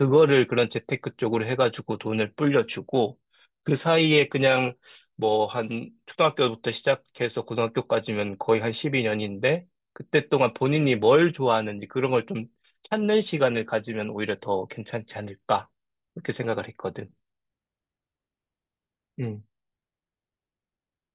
그거를 그런 재테크 쪽으로 해가지고 돈을 불려주고 그 사이에 그냥 뭐 한 초등학교부터 시작해서 고등학교까지면 거의 한 12년인데 그때 동안 본인이 뭘 좋아하는지 그런 걸 좀 찾는 시간을 가지면 오히려 더 괜찮지 않을까 그렇게 생각을 했거든. 응,